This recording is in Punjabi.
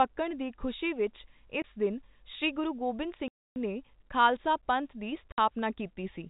ਪੱਕਣ ਦੀ ਖੁਸ਼ੀ ਵਿੱਚ ਇਸ ਦਿਨ ਸ਼੍ਰੀ ਗੁਰੂ ਗੋਬਿੰਦ ਸਿੰਘ ਨੇ ਖਾਲਸਾ ਪੰਥ ਦੀ ਸਥਾਪਨਾ ਕੀਤੀ ਸੀ